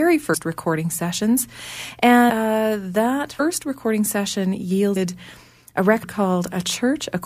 first recording sessions, and uh, that first recording session yielded a record called A Church, A